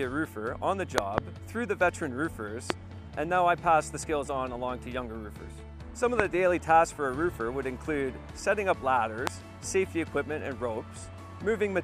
a roofer on the job through the veteran roofers and now I pass the skills on along to younger roofers. Some of the daily tasks for a roofer would include setting up ladders, safety equipment and ropes, moving